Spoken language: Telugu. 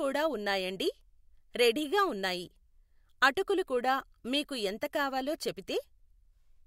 కూడా ఉన్నాయండి, రెఢీగా ఉన్నాయి, అటుకులు కూడా మీకు ఎంత కావాలో చెపితే.